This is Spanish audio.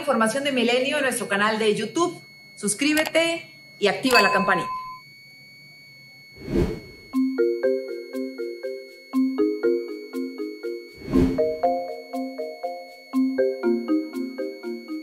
información de Milenio en nuestro canal de YouTube. Suscríbete y activa la campanita.